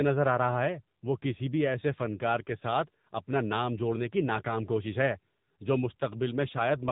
نظر آ رہا ہے وہ کسی بھی ایسے فنکار کے ساتھ اپنا نام جوڑنے کی ناکام کوشش ہے جو مستقبل میں شاید